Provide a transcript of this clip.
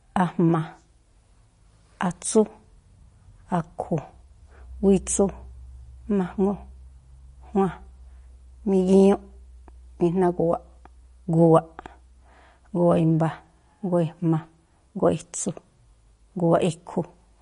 a̱jma̱, atsú, akhu̱, witsu, majŋu, juan, migiñuꞌ, mixnagu̱wa̱ꞌ, gu̱wa̱ꞌ, gu̱wa̱ꞌ i̱mba̱, gu̱wa̱ꞌ i̱jma̱, gu̱wa̱ꞌ i̱tsu̱, gu̱wa̱ꞌ i̱khu̱,